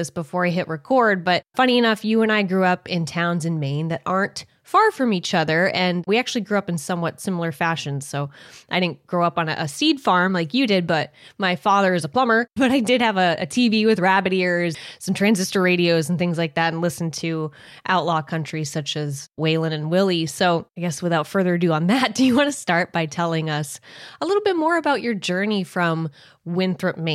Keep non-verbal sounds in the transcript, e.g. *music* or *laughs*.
this before I hit record, but funny enough, you and I grew up in towns in Maine that aren't far from each other. And we actually grew up in somewhat similar fashions. So I didn't grow up on a, a seed farm like you did, but my father is a plumber. *laughs* But I did have a, a TV with rabbit ears some transistor radios and things like that and listened to outlaw country such as Waylon and Willie. So I guess without further ado on *laughs* that, do you want to start by telling us a little bit more about your journey from Winthrop,